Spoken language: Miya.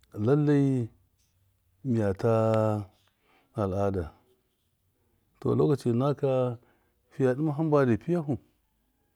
lallai miyata al. ada tɔ loɔkaci nakaka fiya dɨma hambadi piyafu,